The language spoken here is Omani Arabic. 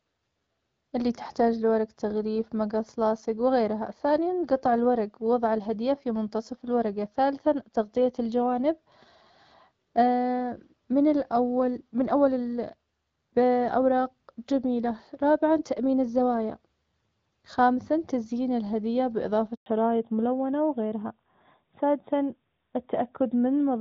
اللي نحتاج, ورق تغليف, مقص, لاصق, وغيرها, ثانياً قطع الورق, ووضع الهدية في منتصف الورقة, ثالثا, تغطية الجانب من الأول- من أول ال- ب أوراق جميلة, رابعاً تأمين الزوايا, خامساً تزيين الهدية’ بإضافة شرايط ملونة وغيرها, سادساً, التأكد من